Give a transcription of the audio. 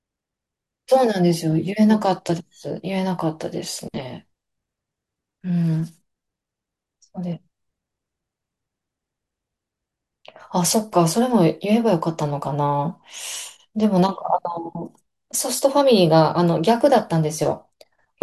そうなんですよ。言えなかったです。言えなかったですね。うん。そうで、あ、そっか。それも言えばよかったのかな。でもなんかあの、ソストファミリーがあの逆だったんですよ。